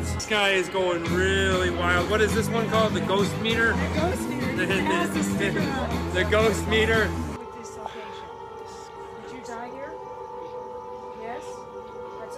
This guy is going really wild. What is this one called? The ghost meter? The ghost meter. The, the, the, the ghost meter. With this location. Would you die here? Yes?